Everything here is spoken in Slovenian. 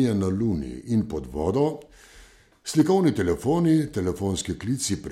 na luni in pod vodo, slikovni telefoni, telefonski klici